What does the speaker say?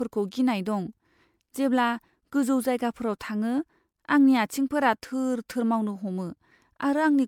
गिनाय दं। जेब्ला गोजौ जायगाफोराव थाङो आंनि आंथिंआ थोर थोर मावनो हमो आरो आंनि